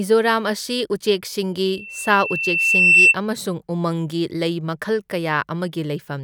ꯃꯤꯖꯣꯔꯥꯝ ꯑꯁꯤ ꯎꯆꯦꯛꯁꯤꯡꯒꯤ, ꯁꯥ ꯎꯆꯦꯛꯁꯤꯡꯒꯤ ꯑꯃꯁꯨꯡ ꯎꯃꯪꯒꯤ ꯂꯩ ꯃꯈꯜ ꯀꯌꯥ ꯑꯃꯒꯤ ꯂꯩꯐꯝꯅꯤ꯫